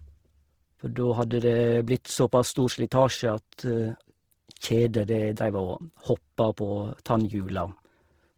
For da hadde det blitt såpass stor slitasje at kjedet det dreiv og hoppa på tannhjula